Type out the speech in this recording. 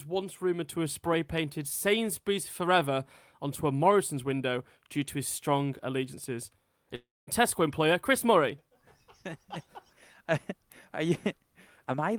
once rumoured to have spray painted Sainsbury's Forever onto a Morrison's window due to his strong allegiances. His Tesco employer, Chris Murray. Are you, am I